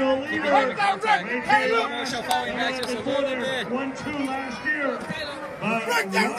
Marshall following back just a little bit. 1-2 last year. But Break that